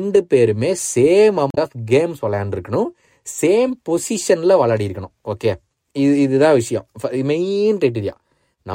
ரெண்டு பேருமே same of games விளையாண்டுருக்கணும் சேம் பொசிஷனில் விளையாடி இருக்கணும் ஓகே இது இதுதான் விஷயம் மெயின் கிரைட்டீரியா